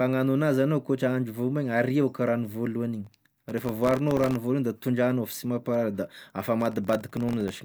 agnano anazy anao k'ohatr ahandro voamaigny ario eky e ranony voalohany rehefa voaarinao rano voalohany igny da tondrahanao fa sy mampa- da afamadibadikinao amizay sh